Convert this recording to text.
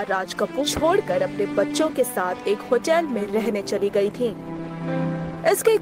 राज कपूर छोड़कर अपने बच्चों के साथ एक होटल में रहने चली गई थी इसके